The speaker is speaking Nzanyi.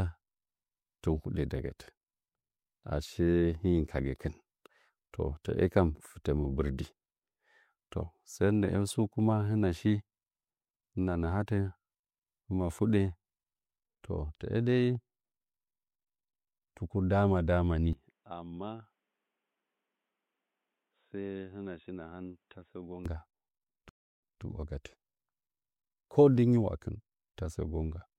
tɨn huɗɚ ndagɚtɚ asɚ hɨny ka gɚkɨh to tɚɚ kam fɨtɚ mɨ mbɨrdi to sɚn nɚɚ tsu kuma hɨna shi hɨna nahatɚ hɨmia fuɗɚ to dai to ku dama dama ni amma sɚ hɨna shi nahan tasɚ gonga tsuwa gatɚ ko dɨ nyi’wakɨn tasɚ ngonga